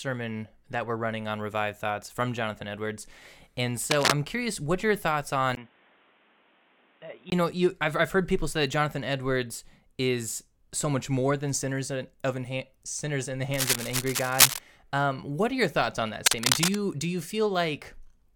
sermon that we're running on Revived Thoughts from Jonathan Edwards. And so I'm curious what your thoughts on uh, you know, you I've I've heard people say that Jonathan Edwards is so much more than sinners in, of sinners in the hands of an angry God. Um, what are your thoughts on that statement? Do you do you feel like